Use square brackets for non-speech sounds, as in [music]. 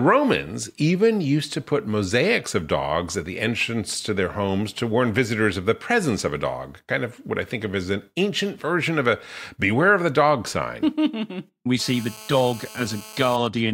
Romans even used to put mosaics of dogs at the entrance to their homes to warn visitors of the presence of a dog, kind of what I think of as an ancient version of a beware of the dog sign. [laughs] we see the dog as a guardian